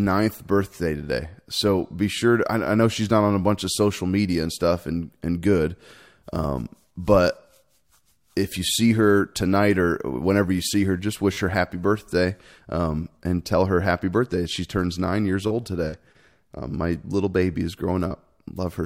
ninth birthday today. So be sure to, I, I, know she's not on a bunch of social media and stuff and, and good. Um, but if you see her tonight or whenever you see her, just wish her happy birthday um, and tell her happy birthday. She turns nine years old today. Um, my little baby is growing up. Love her